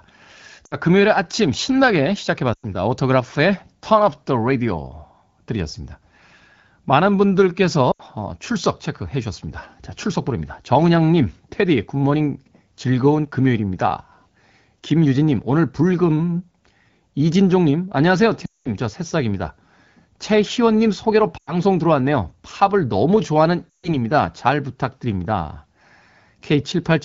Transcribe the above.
금요일의 아침 신나게 시작해봤습니다. 오토그라프의 Turn Up the Radio 드렸습니다. 많은 분들께서 어, 출석 체크해 주셨습니다. 자, 출석 부릅니다. 정은양님, 테디, 굿모닝 즐거운 금요일입니다. 김유진님, 오늘 불금. 이진종님, 안녕하세요, 태훈님, 저 새싹입니다. 최희원님 소개로 방송 들어왔네요. 팝을 너무 좋아하는 1인입니다. 잘 부탁드립니다.